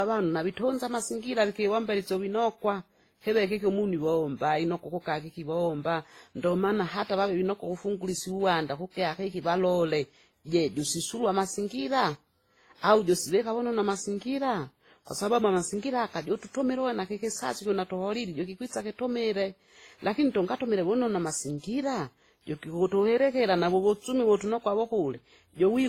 avanu navitunza amasingira nkivombera isovinokwa, kive kiki umunu ivomba! inoku ukukakiki ivomba, ndomana hata vava vinoka ukufungura isyu- uwanda kukea keki valole, je jusisulwa amasingira? au jusivika vunonu amasingira? kwasababu amasingira aka jututumila uwe nakikisasi kuna tuholili jukikwisa kitumile. Lakini tungatumila vunonu namasingira? jukiku tuwilikira navuvusumi vutunokwa wokule,